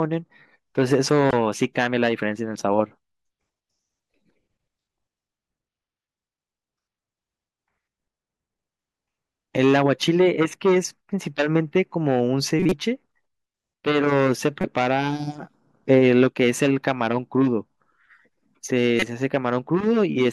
ponen, entonces eso sí cambia la diferencia en el sabor. El aguachile es que es principalmente como un ceviche, pero se prepara eh, lo que es el camarón crudo. Se, se hace camarón crudo y